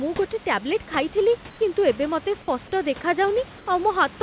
ମୁଁ ଗୋଟେ ଟ୍ୟାବଲେଟ୍ ଖାଇଥିଲି କିନ୍ତୁ ଏବେ ମତେ ସ୍ପଷ୍ଟ ଦେଖାଯାଉନି ଆଉ ମୋ' ହାତ